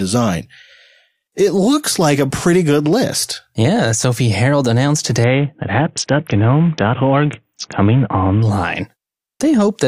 design. It looks like a pretty good list. Yeah, Sophie Herold announced today that apps.gnome.org is coming online. They hope